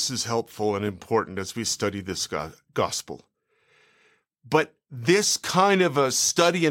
is helpful and important as we study this gospel. But this kind of a study